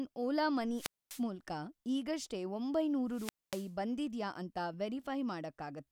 ಓಲಾ ಮನಿ ಮೂಲ್ಕ ಈಗಷ್ಟೇ ೯೦೦ ಬಂದಿದ್ಯಾ ಅಂತ ವೆರಿಫೈ಼ ಮಾಡಕ್ಕಾಗತ್ತಾ?